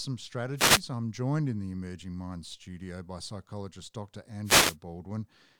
strategies, I'm joined in the Emerging Minds studio by psychologist Dr. Andrea Baldwin.